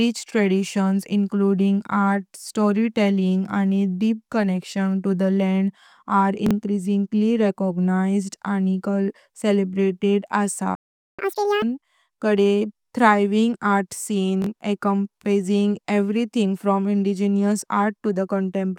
आहे। तेंच्या संपन्न परंपरा, ज्यामध्ये कला, गोष्टी सांगणं, आणि जमिनीसोबतची खोल नातं ह्यांचा समावेश आहे, ह्यांना वाढता ओळख आणि साजरा केला जातो असा। ऑस्ट्रेलियाकडे प्रगतीशील कला दृश्य, ज्यामध्ये इंडिजिनस आर्टपासून